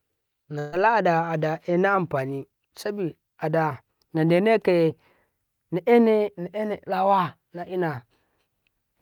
nan dala ada ada ena amfani sabi ada nendenekayena enaya lawana ena